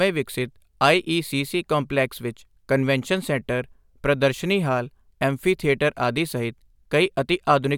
ਵਿਕਸਿਤ I E C C complex ਵਿੱਚ convention centre, ਪ੍ਰਦਰਸ਼ਨੀ ਹਾਲ, ਐਂਫੀਥੀਏਟਰ ਆਦਿ ਸਹਿਤ ਕਈ ਅਤਿਆਧੁਨਿਕ